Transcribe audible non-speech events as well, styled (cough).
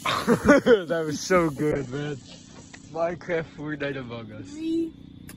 (laughs) that was so good, man. Minecraft, Fortnite, Among Us. Three